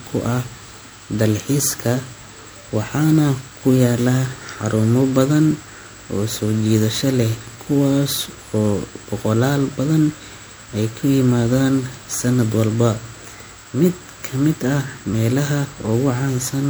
ku ah dalxiiska, waxaana ku yaalla xarumo badan oo soo jiidasho leh kuwaas oo soo booqdaal badan ay u yimaadaan sanad walba. Mid ka mid ah meelaha ugu caansan